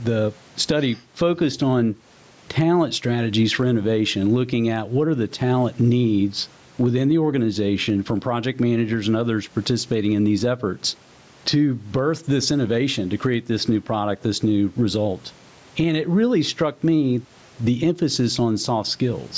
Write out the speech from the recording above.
the study focused on talent strategies for innovation, looking at what are the talent needs within the organization from project managers and others participating in these efforts to birth this innovation, to create this new product, this new result. And it really struck me the emphasis on soft skills.